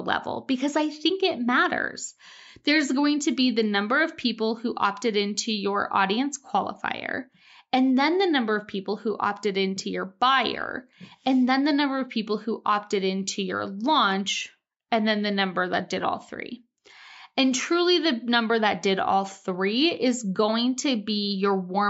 level because I think it matters. There's going to be the number of people who opted into your audience qualifier, and then the number of people who opted into your buyer, and then the number of people who opted into your launch, and then the number that did all three. And truly, the number that did all three is going to be your